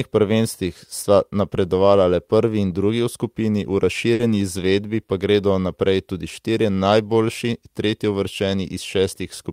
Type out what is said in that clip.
prvenstvih sta napredovala le prvi in drugi v skupini, v razširjeni izvedbi pa gredo naprej tudi štirje najboljši tretjeuvrščeni iz šestih